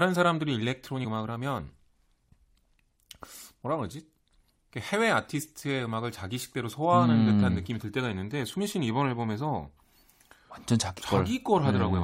다른 사람들이 일렉트로닉 음악을 하면 뭐라 그러지? 해외 아티스트의 음악을 자기식대로 소화하는 음. 듯한 느낌이 들 때가 있는데 수민 씨는 이번 앨범에서 완전 자기 걸, 자기 걸 하더라고요. 네.